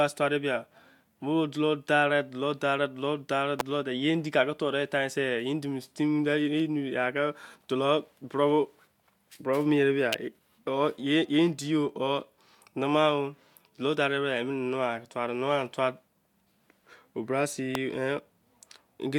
tuwa-de endi-nama.